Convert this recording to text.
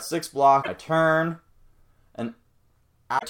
six blocks I turn. And